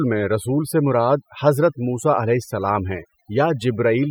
میں رسول سے مراد حضرت موسیٰ علیہ السلام ہیں یا جبرئیل